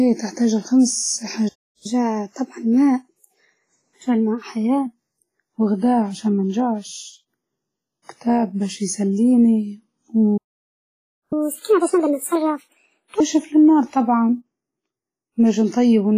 أمية حياة، غداء ما نجوعش، كتاب يسليني، سكينة باش نجدر نتصرف، كاشفة للنار نطيب روحي،